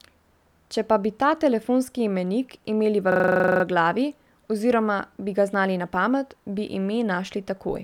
Če pa bi ta telefonski imenik imeli v glavi oziroma bi ga znali na pamet, bi ime našli takoj.